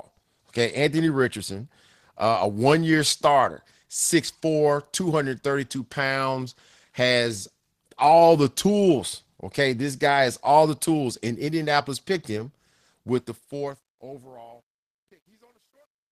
Okay, Anthony Richardson, uh, a one year starter, 6'4, 232 pounds, has all the tools. Okay, this guy has all the tools, and Indianapolis picked him with the fourth overall pick. He's on the short list of